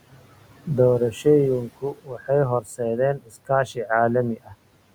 Doorashooyinku waxay horseedeen iskaashi caalami ah.